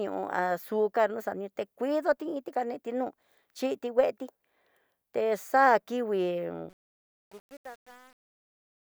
há xucar nani ti kuidoti inti ka ne nó xhiti ngueti, te xa kingui ku kuita danguii kuidi